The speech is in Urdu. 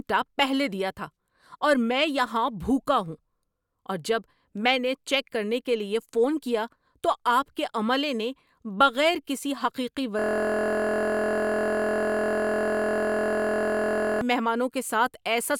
گھنٹہ پہلے دیا تھا، اور میں یہاں بھوکا ہوں۔ اور جب میں نے چیک کرنے کے لیے فون کیا تو آپ کے عملے نے بغیر کسی حقیقی مہمانوں کے ساتھ ایسا